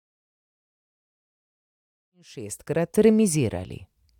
Od takrat so šestkrat zmagali in šestkrat remizirali.